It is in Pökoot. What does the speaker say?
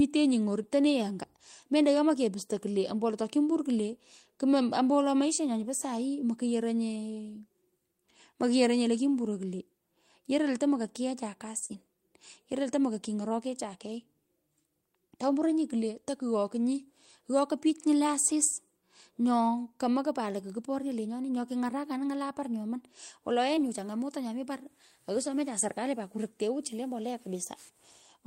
imetenyi nyor tenai anga. mendo yomoi kepusto kwulee ombowolo tokimbur kwulee kumo ombowolo maishenyo nyu po sahi makuyoronyee. makuyoronyee lo kimburoi kwulee. yoroi lo tomo ko kiacha kasin. yomoi lo tomo ko kiny’orokecha kei mburonyi kwulee takuokinyi wokoy pich nyu le asis. Nyo. komokoi pat lo. Kakuporyo lenyoni nyo kinharakanin ny’ala par nyoman. Wole ye changamoto nyo mi par aku somecha pat serikali kureyteu chu lo mbolea kabisaa.